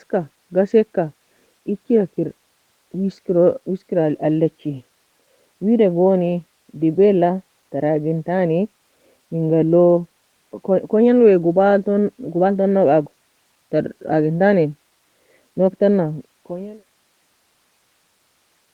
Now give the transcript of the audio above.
eska gaseka ichy rakir wiskira wiskira alechi. Wida goni dibela ter agintani minga alo kong nell gubaltone gubaltone ague ter agintani nouge tana konge nell gubal tana